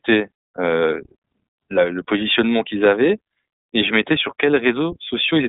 mettais euh, le positionnement qu'ils avaient, et je mettais sur quels réseaux sociaux ils